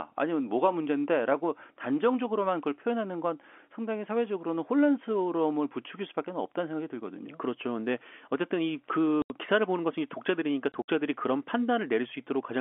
아니면 뭐가 문제인데? 라고 단정적으로만 그걸 표현하는 건 상당히 사회적으로는 혼란스러움을 부추길 수밖에 없다는 생각이 들거든요. 그렇죠. 근데 어쨌든 이 그 기사를 보는 것은 독자들이니까 독자들이 그런 판단을 내릴 수 있도록 가장